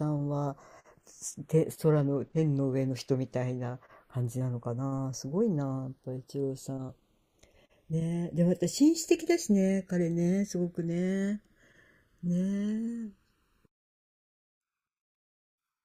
んは、すて、空の、天の上の人みたいな感じなのかな。すごいな、やっぱイチローさん。ねえ、で、また紳士的だしね、彼ね、すごくね。ねえ。